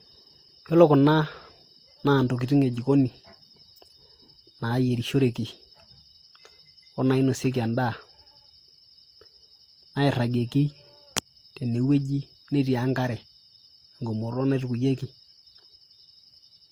Yiolo kuna naa ntokitin e jikoni nayerishoreki o nainosieki endaa nairagieki tene wueji netii enkare, eng'umoto naitukunyeki